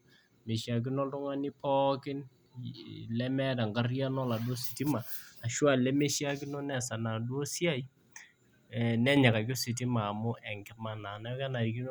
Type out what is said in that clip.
mishaakino oltungani pookin lemishaakino nees enaduo siai nenyikaki ositima amu enkima naa ,neeku kenarikino